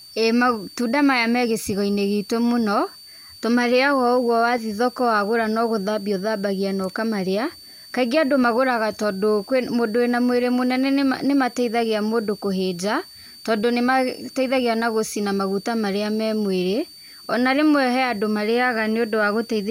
ĨĨ matunda maya me gĩcigo-inĩ gĩtũ mũno, tũmarĩaga o ũguo wathii thoko wagũra no gũthambia ũthambagia no ũkamarĩa, kaingĩ andũ magũraga tondũ mũndũ wĩna mwĩrĩ mũnene nĩmateithagia mũndũ kũhĩnja, tondũ nĩmateithagia na gũcina maguta marĩa me mwĩrĩ, ona rĩmwe he andũ marĩaga nĩ ũndũ wa gũteithĩrĩria